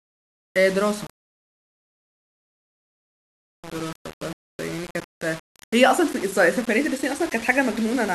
آه، دراسة دراسة بس يعني كانت هي أصلا في سفرية الصين أصلا كانت حاجة مجنونة أنا